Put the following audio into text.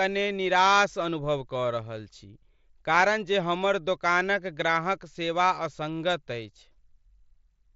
कने निराश अनुभव कऽ रहल छी कारण जे हमर दोकानक ग्राहक सेवा असङ्गत अछि।